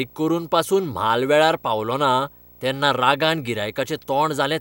करून पासून म्हाल वेळार पावलो ना तेन्ना रागान गिरायकांचें तोंड जालें